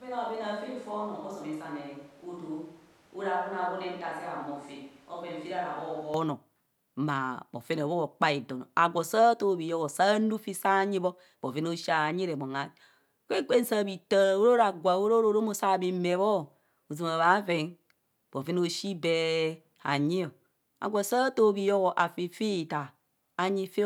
bhoven a bhoven aafen aafen foo some sane aatoo ara awunawune nta zee ahumo fe bhaven fe re ara bhohuono maa bhovene bho bhokpae don, agwo saa too bhiyoho saa nuu fi sanyibho, abhevena oshi aanyi rumon a. kwen kwen saa bhi taa oro ra gwa oro ra orom o saa bhi mee bho, ozama bhaaven bheven aoshi bee hanyio, agwo saa too bhiboho afi fi itaa anyi fi